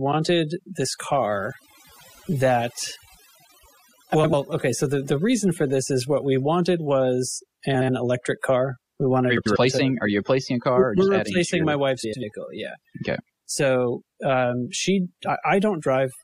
wanted this car that uh, well okay so the, the reason for this is what we wanted was an electric car we wanted are you to, replacing to, are you replacing a car we're replacing your... my wife's vehicle yeah okay so um, she, I, I, don't drive